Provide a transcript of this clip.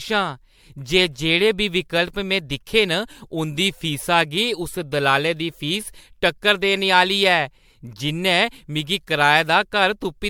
आं जे जेह्‌ड़े बी विकल्प में दिक्खे न उं'दी फीसा गी उस दलालै दी फीस टक्कर देने आह्‌ली ऐ जि'न्नै मिगी कराए दा घर तुप्पी